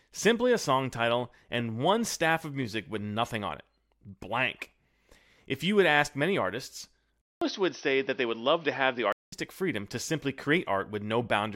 Simply a song title and one staff of music with nothing on it. Blank. If you had asked many artists, most would say that they would love to have the artistic freedom to simply create art with no boundaries